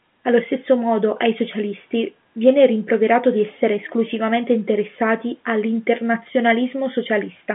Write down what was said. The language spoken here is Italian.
Allo stesso modo ai socialisti viene rimproverato di essere esclusivamente interessati all'internazionalismo socialista.